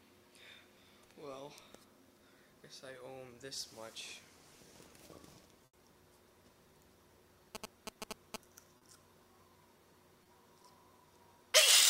well, guess I owe him this much.